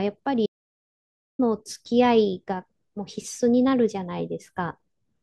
やっぱり、の付き合いがもう必須になるじゃないですか。